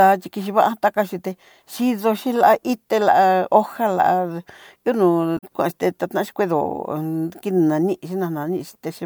kitivantá taka xhité yidoxi lahité lá'a hojá la'a yunó kuexte ti'ó danaxhi kedóo kinanix nananix